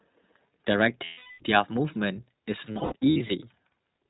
directing their movement is not easy